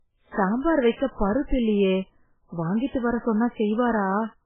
சாம்பார் வெக்க பருப்பு இல்லயே, வாங்கிட்டு வர சொன்னா செய்வாரா?